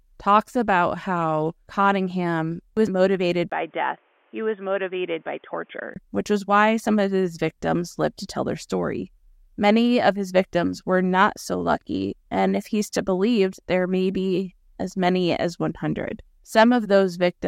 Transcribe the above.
talks about how Cottingham was motivated by death he was motivated by torture, which was why some of his victims lived to tell their story. Many of his victims were not so lucky, and if he's to be believed, there may be as many as 100. Some of those victims,